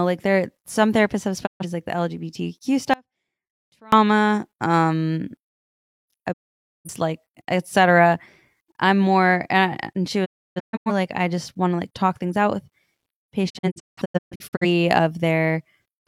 like there some therapists have specialties like the LGBTQ stuff, trauma, um, like etc. I'm more and she was like, I'm more like I just want to like talk things out with patients, help them be free of their